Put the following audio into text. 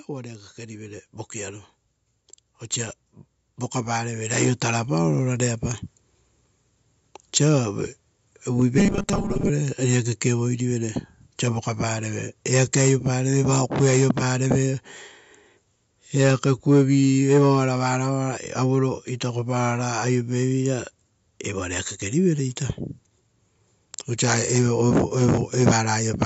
uva rera kekeri vere. Vokiaro, osa vokapa revere aio tarapaoro ora rerapa. Osa uvuipa vatau rovere ari rera keke ovoi rivere, osa vokapa revero, eake aio pareve, aio kue aio pareve, eke kuevii evao ara varao itako para aio paiveira, evoa rera kekeri vere ita. Osa evaara aio